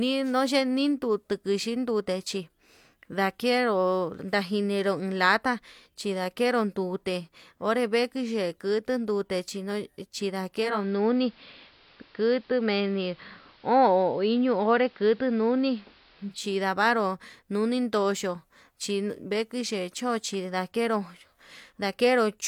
nindutu nan chindutu, techi ndajenro ndachi lata chindakeru ndute onre vekuu ndandu ndute xhinui chindakenru, nuni kutu meni o'on iño onre kuti nuni chindaru nunen doyo'o chi veki choche, ndakenru ndakenru